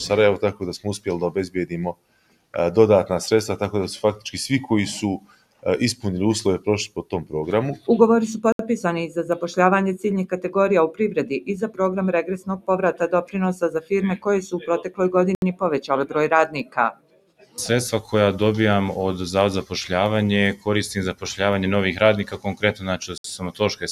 Sarajevo, tako da smo uspjeli da obezbijedimo e, dodatna sredstva, tako da su faktički svi koji su E, ispunili uslove prošli po tom programu. Ugovori su potpisani i za zapošljavanje ciljnih kategorija u privredi i za program regresnog povrata doprinosa za firme koje su u protekloj godini povećale broj radnika. Sredstva koja dobijam od zavod zapošljavanje koristim za zapošljavanje novih radnika, konkretno znači od samotološke